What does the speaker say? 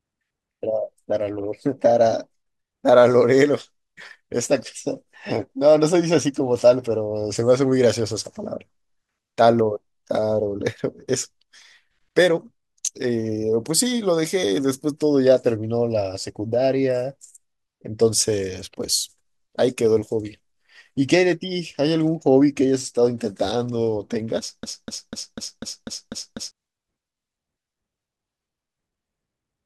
para, para los, Nara Lorelo, esta cosa. No, no se dice así como tal, pero se me hace muy graciosa esa palabra. Talo, tarolero, eso. Pero, eh, pues sí, lo dejé. Después todo ya terminó la secundaria. Entonces, pues ahí quedó el hobby. ¿Y qué hay de ti? ¿Hay algún hobby que hayas estado intentando o tengas?